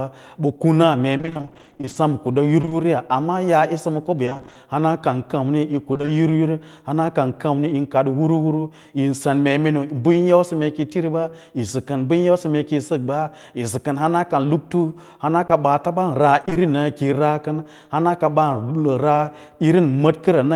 bo kunaa mee miniu yi sem kuɗa yur yura amma yaa yisə ma kobo ya hana kay kanmi yi kuɗa yur yur hana kam kamni yin kaɗ huru huru yin sen mee miniu bə yin yausə mee ki yi tiri ɓa yisə kən bə yín yausə mee kiyi sək ɓa yisə kən hana kan laktu, hana kaɓaa bən irinayâ kiyi ra kəm, hana ka ɓan irin mədkəls